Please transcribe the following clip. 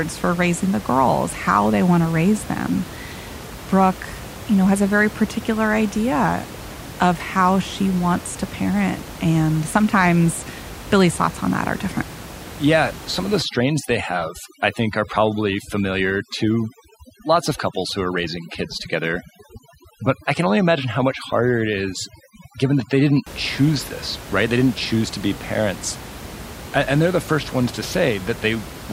for raising the girls, how they want to raise them. Brooke, you know, has a very particular idea of how she wants to parent. And sometimes Billy's thoughts on that are different. Yeah, some of the strains they have, I think, are probably familiar to lots of couples who are raising kids together. But I can only imagine how much harder it is given that they didn't choose this, right? They didn't choose to be parents. And they're the first ones to say that they